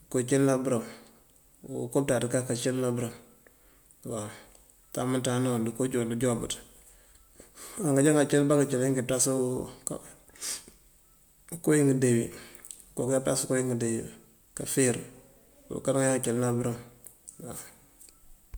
kacil na bërëm. Okapëţaţ kak kácil na bërëmb utaŋ umëënţáa ndáwun utaŋ aja ngáancil ba këcil ngëëtas kowi ngëndewí, káfer ukaananjá ngëncilëna bërëmb.